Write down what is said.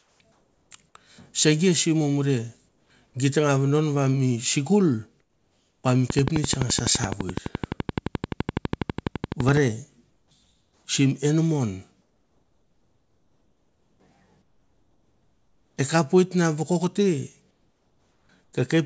se iesu ma mure, git ta ra vodon va mi sikul va mi kepnets sasaveir. Vore sim enamon, e kepoit na vokokte ka